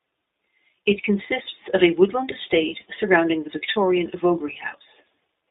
It consists of a woodland estate surrounding the Victorian Vogrie House.